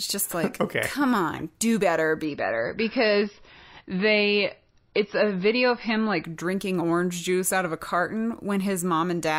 just like okay. come on, do better, be better because they it's a video of him like drinking orange juice out of a carton when his mom and dad